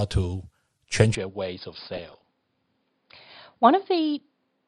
to change their ways of sale. One of the